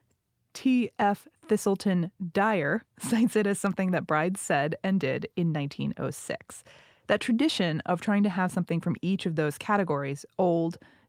T.F. Thiselton Dyer cites it as something that brides said and did in 1906. That tradition of trying to have something from each of those categories old,